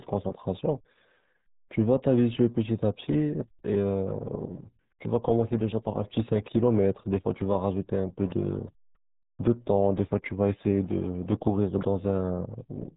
de concentration, tu vas t'habituer petit à petit et euh, tu vas commencer déjà par un petit 5 kilomètres. Des fois, tu vas rajouter un peu de, de temps. Des fois, tu vas essayer de, de courir dans un,